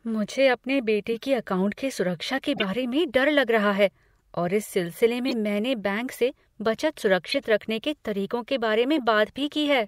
मुझे अपने बेटे के अकाउंट की सुरक्षा के बारे में डर लग रहा है और इस सिलसिले में मैंने बैंक से बचत सुरक्षित रखने के तरीकों के बारे में बात भी की है।